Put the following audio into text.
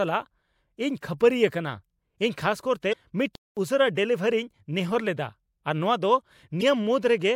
ᱥᱟᱞᱟᱜ ᱤᱧ ᱠᱷᱟᱹᱯᱟᱹᱨᱤ ᱟᱠᱟᱱᱟ ᱾ᱤᱧ ᱠᱷᱟᱥᱠᱟᱨᱛᱮ ᱢᱤᱫᱴᱟᱝ ᱩᱥᱟᱹᱨᱟ ᱰᱮᱞᱤᱵᱷᱟᱨᱤᱧ ᱱᱮᱦᱚᱨ ᱞᱮᱫᱟ ᱟᱨ ᱱᱚᱶᱟ ᱫᱚ ᱱᱤᱭᱟᱹᱢᱩᱫ ᱨᱮᱜᱮ